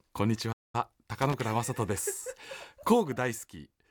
こんにちは高野倉正人です工具大好き